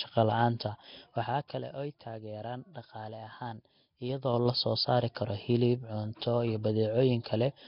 shaqa la'aanta. Waxaa kale oo ay taageeraan dhaqaale ahaan, iyadoo la soo saari karo hilib, cunto, iyo badeecooyin kale